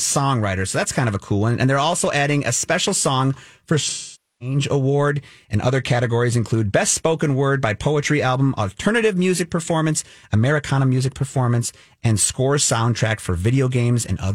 songwriters. So that's kind of a cool one. And they're also adding a special song for Award. And other categories include Best Spoken Word by Poetry Album, Alternative Music Performance, Americana Music Performance, and Score Soundtrack for Video Games and Other